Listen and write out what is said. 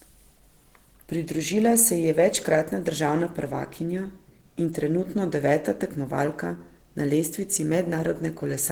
Pridružila se ji je večkratna državna prvakinja in trenutno deveta tekmovalka na lestvici Mednarodne